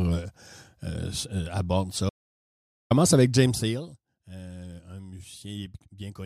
abordent ça. commence avec James Hill, un musicien bien